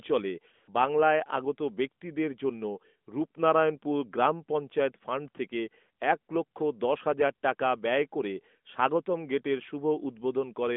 অঞ্চলে বাংলায় আগত ব্যাক্তিদের জন্য রূপনারায়ানপুর গ্রাম পঞ্চায়েত ফান্ড থেকে এক লক্ষ দশ হাজার টাকা ব্যয় করে স্বাগতম গেটের শুভ উদ্বোধন করেন